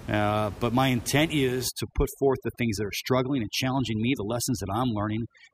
uh, but my intent is to put forth the things that are struggling and challenging me, the lessons that I'm learning,